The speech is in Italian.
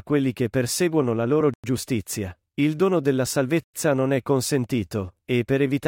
quelli che perseguono la loro giustizia, il dono della salvezza non è consentito, e per evitare